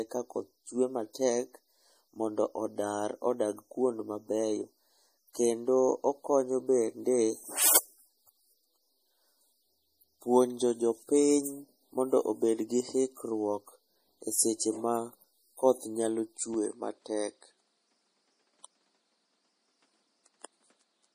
ka koth chue matek, mondo odar odag kuond mabeyo. Kendo okonyo bende puonjo jopiny mondo obed gi ikruok e seche ma koth nyalo chwe matek.